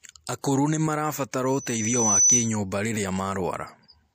akũrũ nimabaratara ũteithio wa kinyumba rirĩa marwara